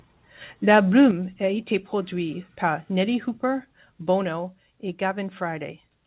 L'album a été produit par Nellee Hooper, Bono et Gavin Friday.